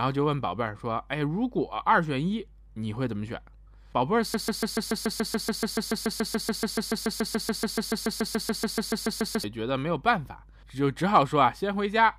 后就问宝贝儿说：“哎，如果二选一，你会怎么选？”宝贝儿丝也觉得没有办法，就只好说啊，先回家，